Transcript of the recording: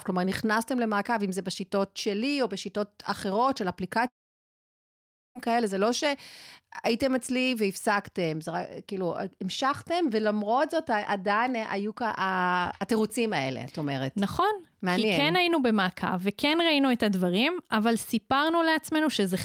כלומר נכנסתם למעקב, אם זה בשיטות שלי או בשיטות אחרות של אפליקציות כאלה, זה לא שהייתם אצלי והפסקתם, זה רק, כאילו, המשכתם, ולמרות זאת עדיין היו כ- התירוצים האלה, את אומרת. נכון. מעניין. כי כן היינו במעקב וכן ראינו את הדברים, אבל סיפרנו לעצמנו שזה